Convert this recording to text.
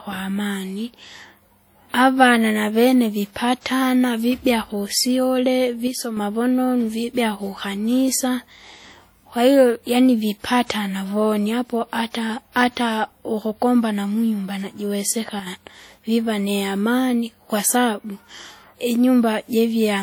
kwa amani. Avana navene vipatana vibea kusyule, visoma vunonu vibea kukanisa, kwahiyo yaani vipatana voni apo, ata ata ukugombana munyumba najiwesekana. Viva ni amani kwasabu inyumba jivie